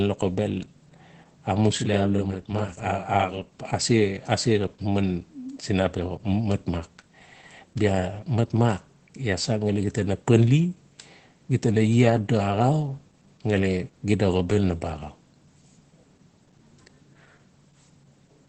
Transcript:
lokobel amusili abala mat mak axap ase xap man siin abia mat mak. Bia mat mak iaa sangali gita na panli gita na iee adodo axau ngali xida xobel naba axau.